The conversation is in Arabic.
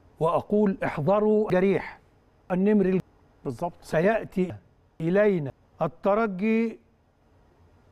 واقول احذروا النمر الجريح بالظبط سياتي الينا الترجي